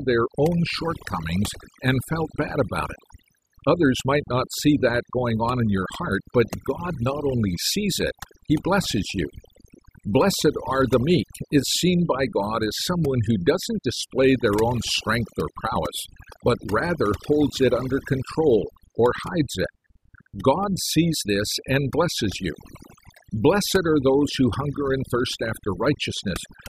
their own shortcomings and felt bad about it. Others might not see that going on in your heart, but God not only sees it, He blesses you. Blessed are the meek is seen by God as someone who doesn't display their own strength or prowess, but rather holds it under control or hides it. God sees this and blesses you. Blessed are those who hunger and thirst after righteousness,